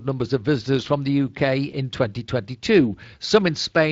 numbers of visitors from the UK in 2022. Some in Spain